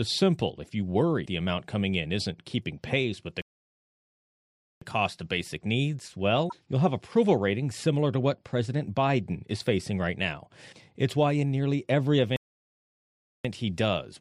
as simple. If you worry the amount coming in isn't keeping pace with the cost of basic needs, well, you'll have approval ratings similar to what President Biden is facing right now. It's why, in nearly every event he does,